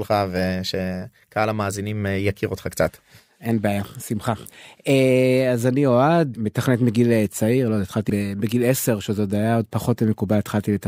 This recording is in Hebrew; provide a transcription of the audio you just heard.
שלך ושקהל המאזינים יכיר אותך קצת. אין בעיה, שמחה. אה, אז אני אוהד, מתכנת מגיל אה, צעיר, לא יודע, התחלתי בגיל 10, שזה עוד היה עוד פחות מקובל, התחלתי